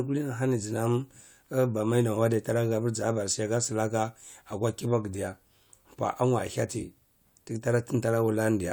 kulini hani jinam ba maina wadai tara hahpir shiaka silaka akwa kibaku diya npa anwa-ah hiyati ti tara ti tara wula ni